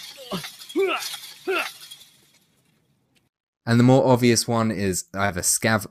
And the more obvious one is either scav